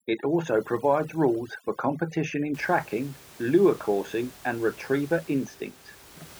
It also provides rules for competition in tracking, lure coursing, and retriever instinct.